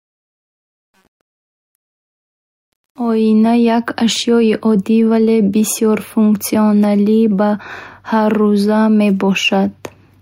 нишон медиҳад. Оина як ашёи оддӣ вале бисёрфунксионалӣ ба ҳаррӯза мебошад.